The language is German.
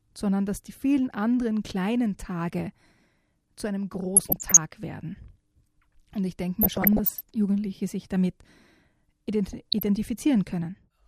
sondern dass die vielen anderen kleinen Tage zu einem großen Tag werden. Und ich denke mir schon, dass Jugendliche sich damit identifizieren können.